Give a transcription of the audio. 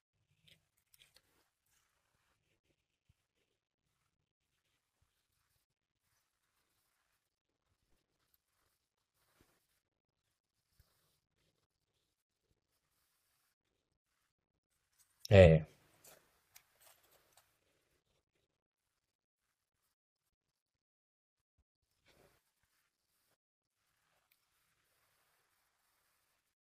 É.